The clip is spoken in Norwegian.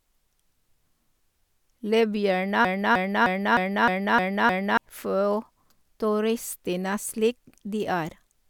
Libyerne få turistene slik de er.